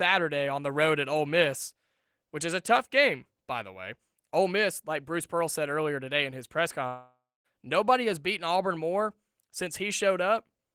Saturday on the road at Ole Miss, which is a tough game, by the way, Ole Miss, like Bruce Pearl said earlier today in his press conference, nobody has beaten Auburn more since he showed up